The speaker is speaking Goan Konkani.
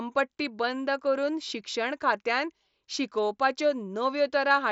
घोकंपट्टी बंद करून शिक्षण खात्यान शिकोवपाच्यो नव्यो तरा